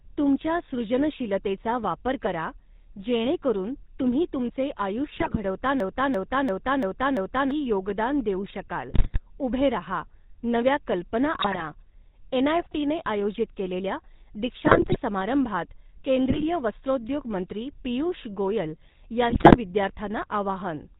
तुमच्या सृजनशीलतेचा वापर करा, जेणेकरून तुम्ही तुमचे आयुष्य घडवतांनाच योगदान देऊ शकाल, उभे रहा, नव्या कल्पना आणा, एनआयएफटीने आयोजित केलेल्या दीक्षांत समारंभात केंद्रीय वस्त्रोद्योग मंत्री पीयूष गोयल यांचं विद्यार्थ्यांना आवाहन